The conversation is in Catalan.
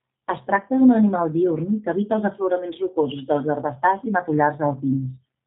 Es tracta d'un animal diürn que habita els afloraments rocosos dels herbassars i matollars alpins.